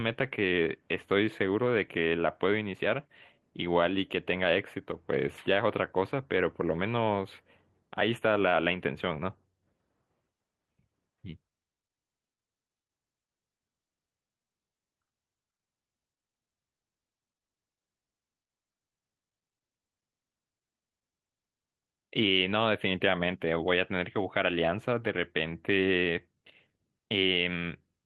meta que estoy seguro de que la puedo iniciar, igual y que tenga éxito, pues ya es otra cosa, pero por lo menos ahí está la, la intención, ¿no? Y no, definitivamente voy a tener que buscar alianzas de repente em,